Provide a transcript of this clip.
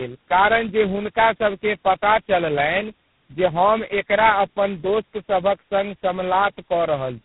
गेल कारण जे हुनका सब के पता चललनि जे हम एकरा अपन दोस्तसभक सङ्ग समलात कऽ रहल